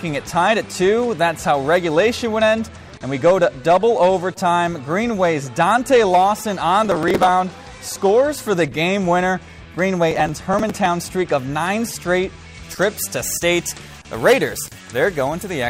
it tied at 2. That's how regulation would end. And we go to double overtime. Greenway's Dante Lawson on the rebound. Scores for the game winner. Greenway ends Hermantown's streak of nine straight trips to state. The Raiders, they're going to the